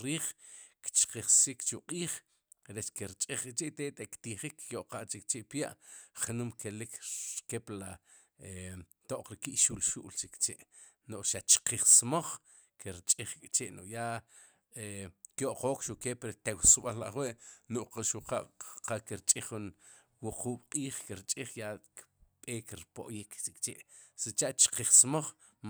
kchqiijxik chu q'iij rech ki rch'ij k'chi'te taq ktijik kyo'qan chikchi'pya' jnum kelik kepla e to'q ke'xu'lxu'l chik chi' no'j xaq chqijsmoj ki rch'ij k'chi' no'j yaa e kyo'qook xuke pri tewsb'al ajwi' no'j xu qa kirch'ij ju wuqub'q'iij ki rch'ij ya kb'eek rpo'yik chik chi' sich'chqijmoj